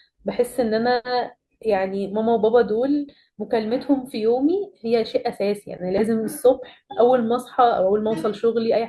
بحس ان انا يعني ماما وبابا دول مكالمتهم في يومي هي شيء اساسي يعني لازم الصبح اول ما اصحى او اول ما اوصل شغلي اي